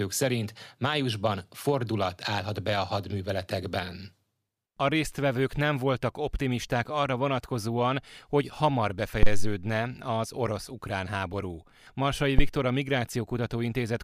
szerint májusban fordulat állhat be a hadműveletekben. A résztvevők nem voltak optimisták arra vonatkozóan, hogy hamar befejeződne az orosz-ukrán háború. Marsai Viktor a Migráció Kutatóintézet